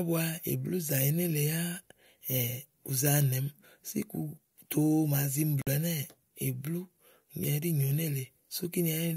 ábu èblú zàyi nélèe yáá ù za nɛɔmi. sú iku tòo màa zimi blù ɛnɛ́ɛ̀ èblú úni ɛɖí nyóo nélèe. Kíni ɖi